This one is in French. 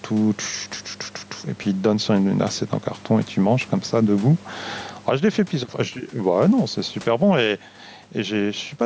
tout, tch, tch, tch, tch, tch, tch, et puis ils te donnent sur une, une assiette en carton et tu manges comme ça, debout. Ah, je l'ai fait plusieurs fois. Je- Ouais, non, c'est super bon et, et j'ai- je suis pas